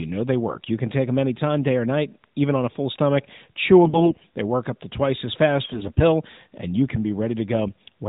know they work. You can take them anytime, day or night, even on a full stomach. Chewable, they work up to twice as fast as a pill, and you can be ready to go